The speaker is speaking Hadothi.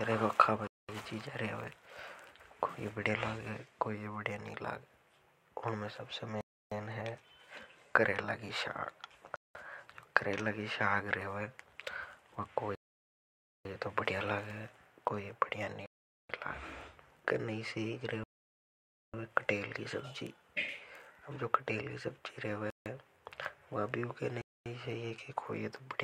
तरह की खाबा की चीजा रेवे कोई बढ़िया लाग है कोई बढ़िया नहीं लाग उनमें सबसे में है करेला की शाग। करला की शाग रेवे वह कोई तो बढ़िया लगे कोई बढ़िया नहीं लाइट कर नहीं सीख रहे हुए कटेल की सब्जी। अब जो कटेल की सब्जी रहे हुए वह भी कोई तो बढ़िया